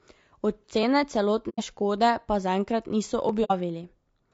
Ocene celotne škode pa zaenkrat niso objavili.